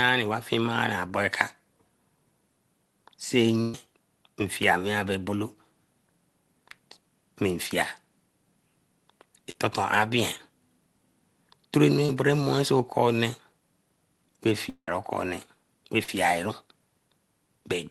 yeare ma fima a boka seeyen fieme aberebolo msfie a totona beyen torobeyento konee ra fie ra konee ra fieru bae